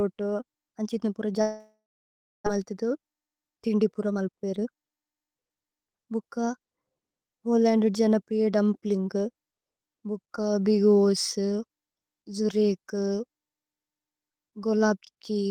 അന്ഛ ഇത്ന। പുര ഉജ്മല്തദു ഥിന്ദി പുര മല്പ്വേരു। ഭുക്ക പോലന്ദു ജനപ്രിയ ദുമ്പ്ലിന്ഗ് ബുക്ക। Bigos zurek golabki